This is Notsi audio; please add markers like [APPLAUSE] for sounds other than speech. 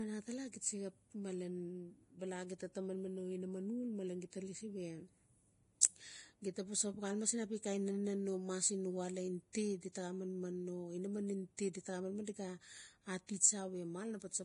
atala gita se xap malen bala gita manman malen no inaman uul malen gita lasi we [NOISE] se xap xaleme sin abia no kain nanan no mas mi no wala in ti di taa xaa manman no inaman in ti di xaa manman o di xaa ati tsa mal nabaxa tsap